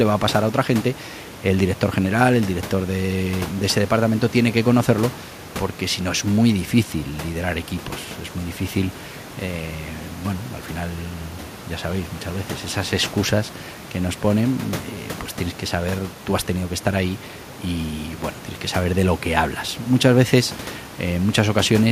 le va a pasar a otra gente, el director general, el director de ese departamento tiene que conocerlo porque si no es muy difícil liderar equipos, es muy difícil, eh, bueno, al final ya sabéis muchas veces esas excusas que nos ponen, eh, pues tienes que saber, tú has tenido que estar ahí y bueno, tienes que saber de lo que hablas. Muchas veces, en eh, muchas ocasiones,